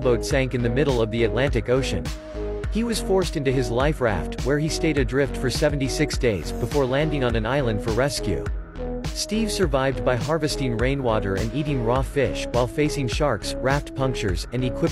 sailboat sank in the middle of the Atlantic Ocean. He was forced into his life raft, where he stayed adrift for 76 days, before landing on an island for rescue. Steve survived by harvesting rainwater and eating raw fish, while facing sharks, raft punctures, and equipment